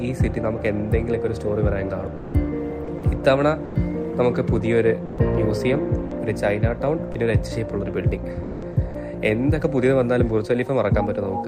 ഈ സിറ്റി നമുക്ക് എന്തെങ്കിലുമൊക്കെ ഒരു സ്റ്റോറി പറയാൻ കാണും ഇത്തവണ നമുക്ക് പുതിയൊരു മ്യൂസിയം ഒരു ചൈന ടൗൺ പിന്നെ ഒരു എച്ച് ഷേപ്പുള്ളൊരു ബിൽഡിംഗ് എന്തൊക്കെ പുതിയത് വന്നാലും ബുർജ് ഖലീഫ മറക്കാൻ പറ്റും നമുക്ക്